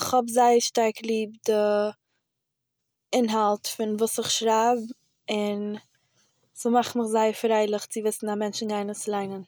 כ'האב זייער שטארק ליב די אינהאלט פון וואס איך שרייב און ס'מאכט מיך זייער פריילעך צו וויסן אז מענטשן גייען עס